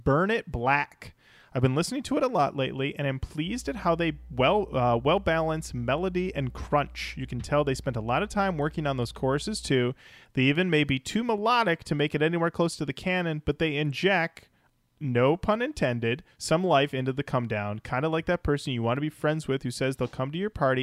Burn It Black. I've been listening to it a lot lately, and I'm pleased at how they well uh, well balance melody and crunch. You can tell they spent a lot of time working on those choruses too. They even may be too melodic to make it anywhere close to the canon, but they inject no pun intended, some life into the come down, kind of like that person you want to be friends with who says they'll come to your party